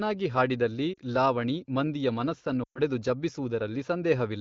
ಚೆನ್ನಾಗಿ ಹಾಡಿದಲ್ಲಿ ಲಾವಣಿ ಮಂದಿಯ ಮನಸ್ಸನ್ನು ಹೊಡೆದು ಜಬ್ಬಿಸುವುದರಲ್ಲಿ ಸಂದೇಹವಿಲ್ಲ.